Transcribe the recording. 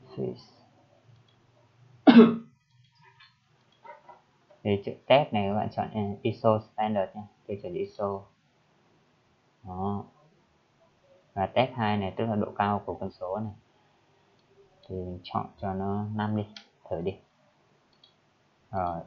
face ờ, thì chữ test này các bạn chọn à, ISO standard nha tiêu chuẩn ISO đó và test 2 này tức là độ cao của con số này thì mình chọn cho nó 5 đi thử đi rồi